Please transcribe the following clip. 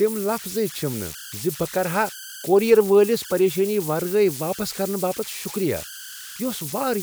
تِم لفظٕے چھِم نہ زِ بہ کرٕ ہا کوریر وٲلِس پریشانی ورٲے واپسی کرنہٕ باپت شکریہ ۔ یہ اوس واریاہ